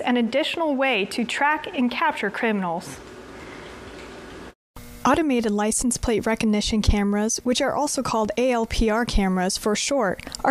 an additional way to track and capture criminals. Automated license plate recognition cameras, which are also called ALPR cameras for short, are